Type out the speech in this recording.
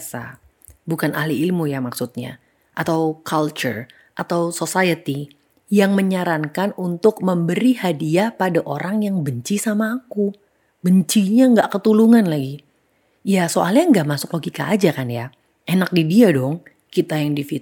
biasa. Bukan ahli ilmu ya maksudnya. Atau culture, atau society yang menyarankan untuk memberi hadiah pada orang yang benci sama aku. Bencinya nggak ketulungan lagi Ya soalnya nggak masuk logika aja kan ya. Enak di dia dong. Kita yang